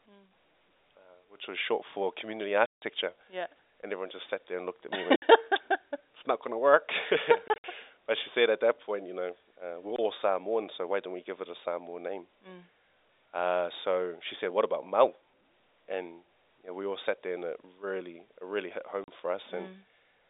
mm. uh, which was short for community architecture. Yeah. And everyone just sat there and looked at me like, it's not going to work. but she said at that point, you know, uh, we're all Samoan, so why don't we give it a Samoan name? Mm. Uh, so she said, what about Mau? And yeah, we all sat there and it really, it really hit home for us. Mm. And